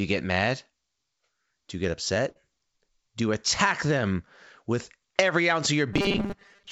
you get mad? Do you get upset? Do you attack them with every ounce of your being